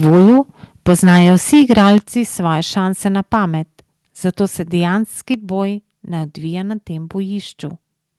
nivoju, poznajo vsi igralci svoje šanse na pamet, zato se dejanski boj ne odvija na tem bojišču.